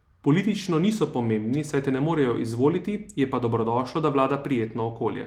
Politično niso pomembni, saj te ne morejo izvoliti, je pa dobrodošlo, da vlada prijetno okolje.